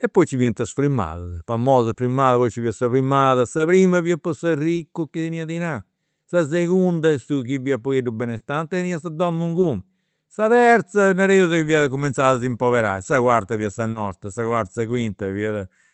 Poi fiant is firmadas poi nci fiat sa firmada, sa prima po s'arricu chi tenia dinai, sa segunda su chi fiat u' pagheddu benestanti teniat sa domu inguni. Sa terza nareus che fiat cumenzat a s'impoberai, sa cuarta fiat sa nostra, sa cuarta sa cuinta fiat